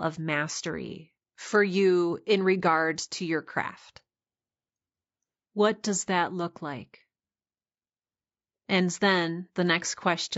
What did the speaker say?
of mastery for you in regard to your craft? What does that look like? And then the next question